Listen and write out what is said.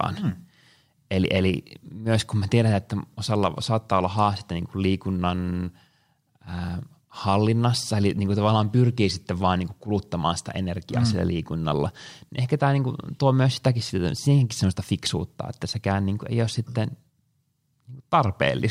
Hmm. Eli, eli myös kun me tiedetään, että osalla saattaa olla haaste niin kuin liikunnan ää, hallinnassa, eli niin kuin tavallaan pyrkii sitten vaan niin kuin kuluttamaan sitä energiaa mm. sillä liikunnalla. Niin ehkä tämä niin kuin tuo myös sitäkin, siihenkin sellaista fiksuutta, että sekään niin kuin ei ole sitten tarpeellista